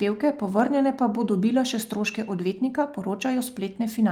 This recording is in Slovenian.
prispevke, povrnjene pa bo dobila še stroške odvetnika, poročajo spletne